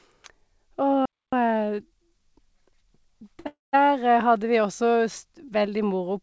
Og der hadde vi også st veldig moro